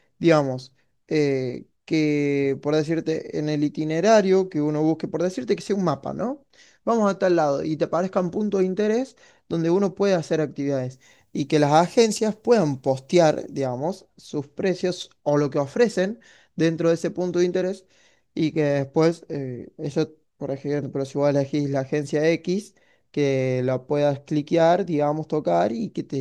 Digamos, eh, que por decirte, en el itinerario que uno busque, por decirte que sea un mapa, ¿no? Vamos a tal lado y te aparezcan puntos de interés donde uno puede hacer actividades y que las agencias puedan postear, digamos, sus precios o lo que ofrecen dentro de ese punto de interés y que después, eh, eso, por ejemplo, si vos elegís la agencia X que la puedas cliquear, digamos, tocar y que te